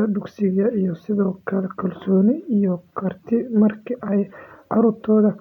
dugsiga, iyo sidoo kale kalsooni iyo karti marka ay carruurtooda ka